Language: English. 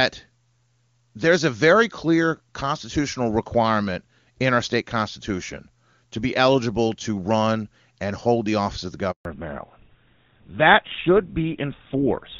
there's a very clear constitutional requirement in our state constitution to be eligible to run and hold the office of the governor of Maryland. That should be enforced.